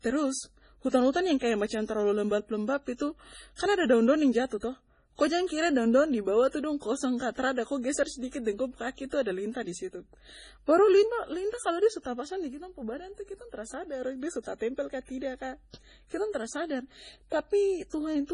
terus hutan hutan yang kaya macam terlalu lembab lembab begitu kan ada daun daun yang jatuh toh ko jang kira daun daun di bawah tuh dong kosong kah ko geser sedikit deng ko pu kaki tuh ada lintah disitu baru lintah lintah de su ta pasang di tong pu badan tuh tong tra sadar de su tatempel kah tidak kah kitong tra sadar tapi tuhan